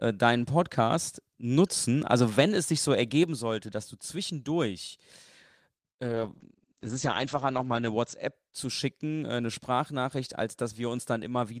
äh, deinen Podcast nutzen. Also wenn es sich so ergeben sollte, dass du zwischendurch, äh, es ist ja einfacher, nochmal eine WhatsApp zu schicken, äh, eine Sprachnachricht, als dass wir uns dann immer wieder